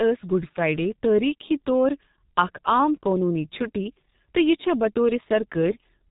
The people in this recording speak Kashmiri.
ٲس گُڈ فرٛایڈے تٲریٖخی طور اَکھ عام قونوٗنی چُھٹی تہٕ یہِ چھےٚ بطور سرکٲرۍ